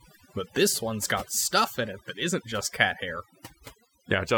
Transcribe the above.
but this one's got stuff in it that isn't just cat hair. Yeah, which I